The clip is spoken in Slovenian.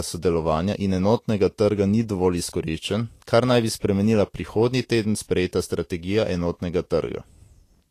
sodelovanja in enotnega trga ni dovolj izkoriščen, kar naj bi spremenila prihodnji teden sprejeta strategija enotnega trga.